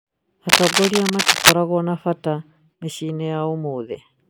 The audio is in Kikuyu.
Atongoria matikoragwo na bata mĩciĩ-inĩ ya ũmũthĩ